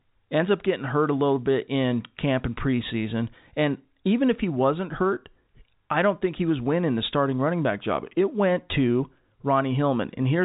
ends up getting hurt a little bit in camp and preseason. And even if he wasn't hurt, I don't think he was winning the starting running back job. It went to Ronnie Hillman. And here's